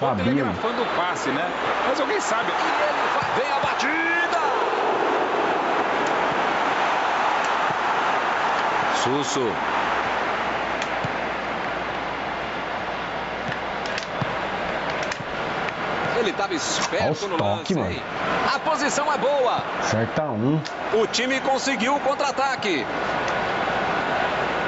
Sabia. telegrafando o passe, né? Mas alguém sabe. E ele Vem a batida! Susso. Ele estava esperto no toque, lance, mano. A posição é boa. Certa um. O time conseguiu o contra-ataque.